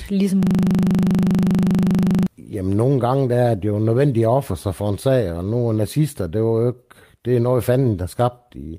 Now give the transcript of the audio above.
ligesom Jamen, nogle gange der er det jo nødvendigt at ofre sig for en sag, og nogle nazister, det var jo ikke, det er noget fanden, der skabte i,